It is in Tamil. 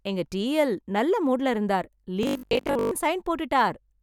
எங்க டிஎல் நல்ல மூட்ல இருந்தார், லீவ் கேட்டவுடன் சைன் போட்டுட்டார்.